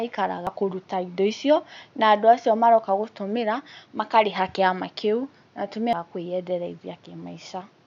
maikagaraga kũruta indo icio na andũ acio maroka gũtũmĩra makarĩha kĩama kĩu. Atumia kwĩyendereithia kĩmaica.